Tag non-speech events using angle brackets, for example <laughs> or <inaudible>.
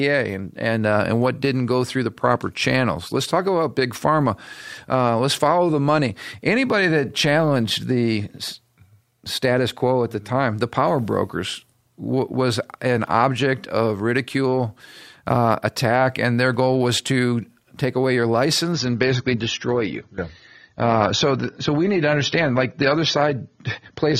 and and uh, and what didn't go through the proper channels. Let's talk about big pharma. Uh, let's follow the money. Anybody that challenged the status quo at the time, the power brokers, w- was an object of ridicule uh, attack, and their goal was to take away your license and basically destroy you. Yeah. Uh, so, the, so we need to understand, like the other side <laughs> plays